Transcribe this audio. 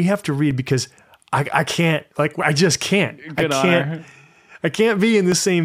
have to read because I, I can't, like, I just can't. Good I can't. Honor. I can't be in the same